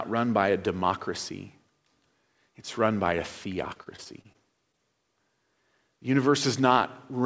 run by a democracy, it's run by a theocracy. The universe is not